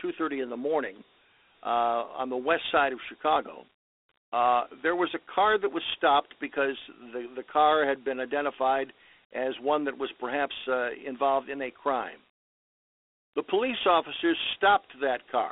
2:30 in the morning, uh, on the west side of Chicago, uh, there was a car that was stopped because the the car had been identified as one that was perhaps uh, involved in a crime. The police officers stopped that car.